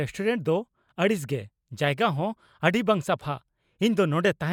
restaurant ᱫᱚ ᱟᱹᱲᱤᱥ ᱜᱮ, ᱡᱟᱭᱜᱟ ᱦᱚᱸ ᱟᱹᱰᱤ ᱵᱟᱝ ᱥᱟᱯᱷᱟ, ᱤᱧ ᱫᱚ ᱱᱚᱸᱰᱮ